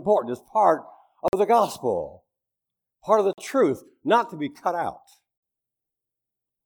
important. It's part of the gospel, part of the truth, not to be cut out,